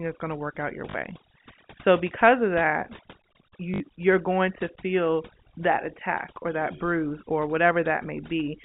is going to work out your way. So because of that, you you're going to feel that attack or that mm-hmm. bruise or whatever that may be